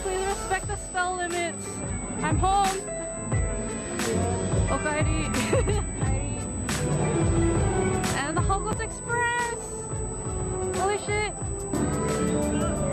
please respect the spell limits. I'm home. おかえり oh, And the Hogwarts Express! Holy shit!